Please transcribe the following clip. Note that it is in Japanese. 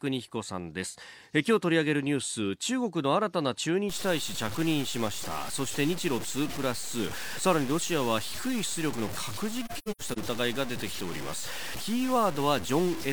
邦彦さんですえ今日取り上げるニュース中国の新たな駐日大使着任しましたそして日露2プラス2さらにロシアは低い出力の核実験をした疑いが出てきておりますキーワードはジョン・